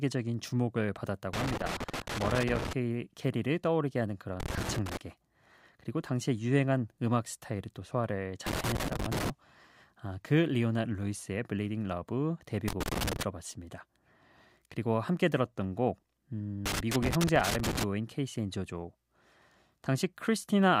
세계적인 주목을 받았다고 합니다. 머라이어 캐리, 캐리를 떠오르게 하는 그런 가창력에 그리고 당시에 유행한 음악 스타일을 또 소화를 잘 해냈다고 하네요. 아, 그 리오나 루이스의 Bleeding Love 데뷔곡 한번 들어봤습니다. 그리고 함께 들었던 곡 음, 미국의 형제 R&B 듀오인 케이시 앤 조조. 당시 크리스티나